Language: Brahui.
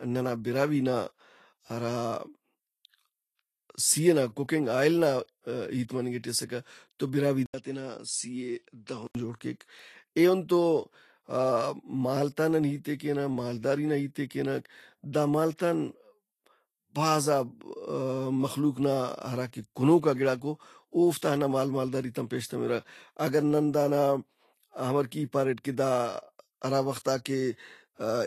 ننا براہوئی نا ہرا سِی ئنا کوکنگ آئل نا ہیت مننگٹی اسکہ۔ تو براہوئی دا تینا سِی ئے دہن جوڑ کیک۔ ایہن تو آ-ا- مالت آ نن ہیت ئے کینک مالداریت آ ہیت کے کینک۔ دا مالت ان بھازا مخلوق نا ہراکہ کُنوکا گڑاک او اوفتا ہنّا مال مالداریت ان پیش تمرہ۔ اگہ نن دانا ہمر کہ ای پاریٹ کہ دا ہراوخت آ